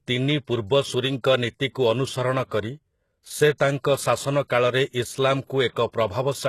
ତିନି ପୂର୍ବସୂରୀଙ୍କ ନୀତିକୁ ଅନୁସରଣକରି, ସେ ତାଙ୍କ ଶାସନକାଳରେ ଇସଲାମ୍‌କୁ ଏକ ପ୍ରଭାବଶାଳୀ